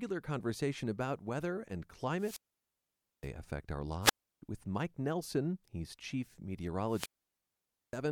regular conversation about weather and climate affect our lives with Mike Nelson. He's chief meteorologist 7,